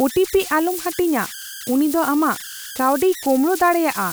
ᱳ T P ᱟᱞᱚᱢ ᱦᱟᱹᱴᱤᱧᱟ ᱾ ᱩᱱᱤ ᱫᱚ ᱟᱢᱟᱜ ᱠᱟᱹᱣᱰᱤᱭ ᱠᱚᱢᱵᱲᱚ ᱫᱟᱲᱮᱭᱟᱜᱼᱟ ᱾